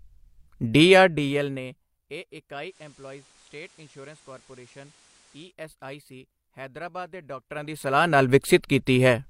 DRDL ਨੇ ਇਹ ਇਕਾਈ Employees State Insurance Corporation ESIC, Hyderabad ਦੇ ਡਾਕਟਰਾਂ ਦੀ ਸਲਾਹ ਨਾਲ ਵਿਕਸਿਤ ਕੀਤੀ ਹੈ।